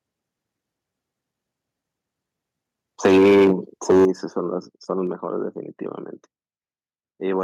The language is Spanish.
Sí, sí, esos son los, son los mejores definitivamente. Y